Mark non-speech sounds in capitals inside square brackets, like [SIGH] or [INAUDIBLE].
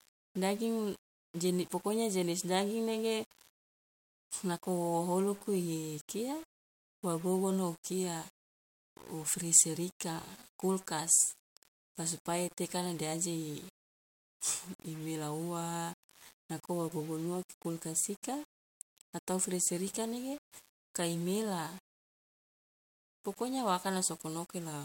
[NOISE] daging jeni pokonya jenis daging nege nako wo holuku [HESITATION] kia wa gogono kia frizzer ika, kulkas la supaya tekana de aje i [NOISE] mela ua, nako wa gogon ua kulkas ika atau frizzer ika nege kai mela, pokonya wa akana soko noke la